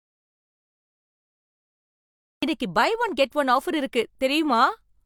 இன்னைக்கு buy one get one offer இருக்கு, தெரியுமா?